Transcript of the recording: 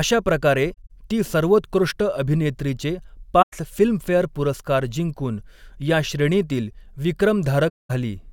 अशाप्रकारे ती सर्वोत्कृष्ट अभिनेत्रीचे पाच फिल्मफेअर पुरस्कार जिंकून या श्रेणीतील विक्रम धारक झाली.